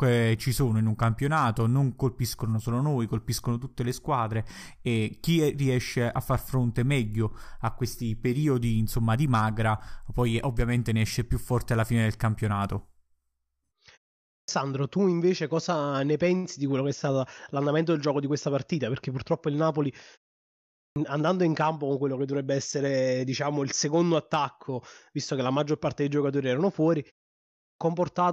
comunque ci sono in un campionato, non colpiscono solo noi, colpiscono tutte le squadre e chi riesce a far fronte meglio a questi periodi insomma, di magra poi ovviamente ne esce più forte alla fine del campionato. Alessandro, tu invece cosa ne pensi di quello che è stato l'andamento del gioco di questa partita? Perché purtroppo il Napoli andando in campo con quello che dovrebbe essere diciamo il secondo attacco visto che la maggior parte dei giocatori erano fuori comportato